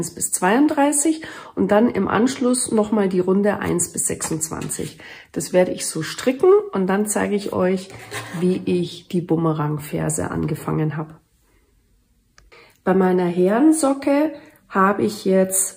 bis 32 und dann im Anschluss nochmal die Runde 1 bis 26. Das werde ich so stricken und dann zeige ich euch, wie ich die Bumerangferse angefangen habe. Bei meiner Herrensocke habe ich jetzt